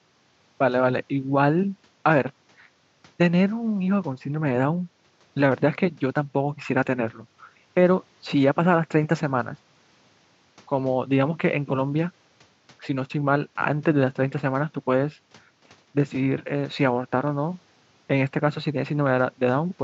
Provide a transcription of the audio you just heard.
vale, vale. Igual, a ver. Tener un hijo con síndrome de Down, la verdad es que yo tampoco quisiera tenerlo. Pero si ya pasan las 30 semanas, como digamos que en Colombia, si no estoy mal, antes de las 30 semanas tú puedes decidir eh, si abortar o no. En este caso, si tienes síndrome de Da- de Down, pues